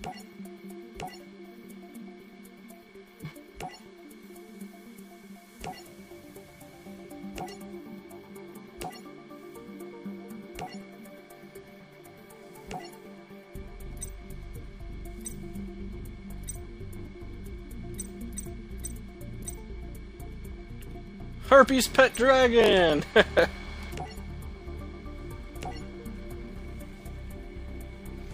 Harpie's Pet Dragon!